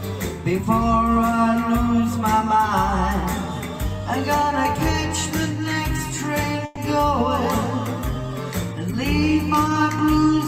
before I lose my mind. I gotta catch the next train going and leave my blues